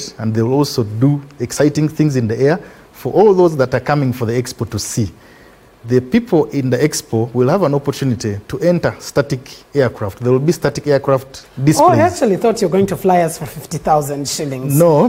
and they will also do exciting things in the air for all those that are coming for the expo to see. The people in the expo will have an opportunity to enter static aircraft. There will be static aircraft displays. Oh, I actually thought you were going to fly us for 50,000 shillings. No.